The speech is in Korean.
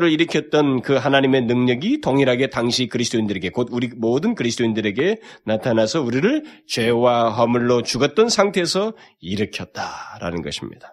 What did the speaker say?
일으켰던 그 하나님의 능력이 동일하게 당시 그리스도인들에게 곧 우리 모든 그리스도인들에게 나타나서 우리를 죄와 허물로 죽었던 상태에서 일으켰다라는 것입니다.